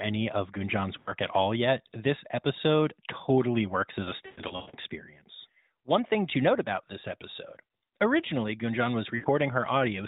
any of Gunjan's work at all yet. This episode totally works as a standalone experience. One thing to note about this episode Originally, Gunjan was recording her audio